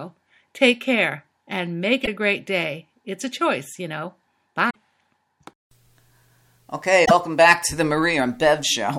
Take care and make a great day. It's a choice, you know. Bye. Okay, welcome back to the Meria and Bev show